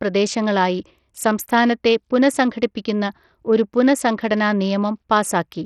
പ്രദേശങ്ങളായി സംസ്ഥാനത്തെ പുനഃസംഘടിപ്പിക്കുന്ന ഒരു പുനഃസംഘടനാ നിയമം പാസാക്കി.